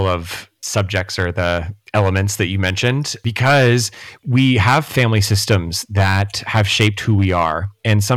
of subjects or the elements that you mentioned because we have family systems that have shaped who we are. And